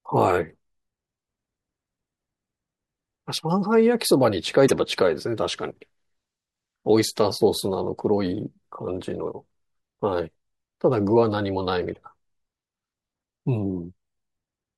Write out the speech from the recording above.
はい。上海焼きそばに近て言えば近いですね、確かに。オイスターソースのあの黒い感じの。はい。ただ具は何もないみいな。うん。